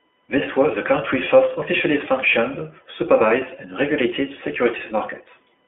This was the country's first officially sanctioned, supervised, and regulated securities market.